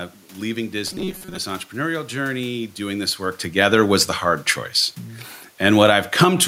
leaving Disney for this entrepreneurial journey, doing this work together was the hard choice. Mm. And what I've come to